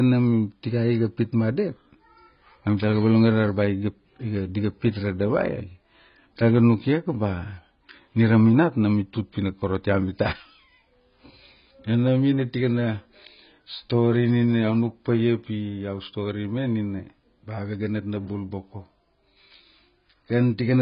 nam, tikai iga pit ma dek, amital ga volongore dar ba ip, iga, diga pit ra davai, amital ga nukia ka ba, ni ra minat nam i tut pina korotia mital. Io nam nina tikana story nina iau nuk paia pi iau story me nina ba avega natnabul boko. Kan tikana